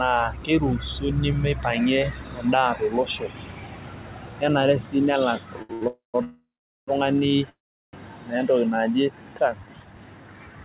kiruusuni meipangie edaa tolosho. nenare sii nelak ilp tungani naa entoki naji task ashu,